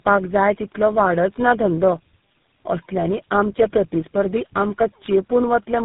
जाय तितलो वाडचना धंदो. असल्यांनी आमचे प्रतिस्पर्धी आमकां चेंपून वतले